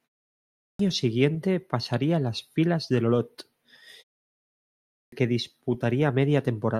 año siguiente pasaría las filas del Olot, que disputaría media temporada.